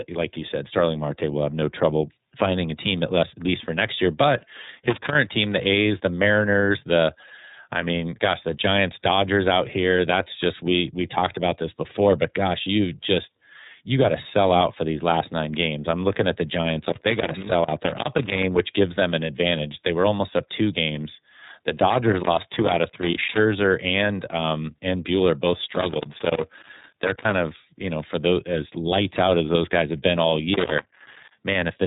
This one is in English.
like you said, Starling Marte will have no trouble finding a team at, least at least for next year. But his current team, the A's, the Mariners, the I mean, gosh, the Giants, Dodgers out here. That's just we we talked about this before, but gosh, you just you got to sell out for these last nine games. I'm looking at the Giants like they got to mm-hmm. sell out. They're up a game, which gives them an advantage. They were almost up two games. The Dodgers lost two out of three. Scherzer and um, and Buehler both struggled, so they're kind of you know for those as lights out as those guys have been all year. Man, if the